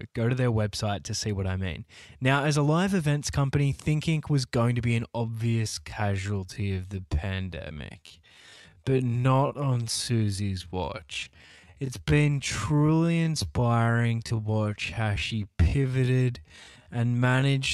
Go to their website to see what I mean. Now, as a live events company, Inc. was going to be an obvious casualty of the pandemic, but not on Susie's watch. It's been truly inspiring to watch how she pivoted and managed